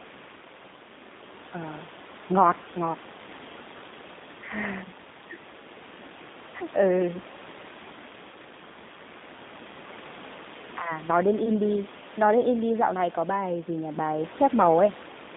ờ, ngọt ngọt ừ. à nói đến indie nói đến indie dạo này có bài gì nhỉ bài phép màu ấy